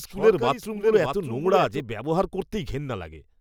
সরকারি স্কুলের বাথরুমগুলো এত নোংরা যে ব্যবহার করতেই ঘেন্না লাগে।